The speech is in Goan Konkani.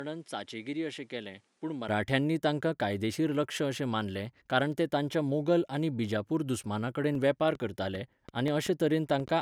वर्णन चांचेगिरी अशें केलें, पूण मराठ्यांनी तांकां कायदेशीर लक्ष्य अशें मानलें कारण ते तांच्या मोगल आनी बीजापूर दुस्माना कडेन वेपार करताले, आनी अशे तरेन तांकां